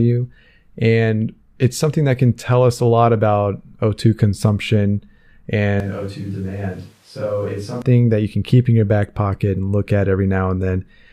and it's something that can tell us a lot about O2 consumption and O2 demand. So it's something that you can keep in your back pocket and look at every now and then.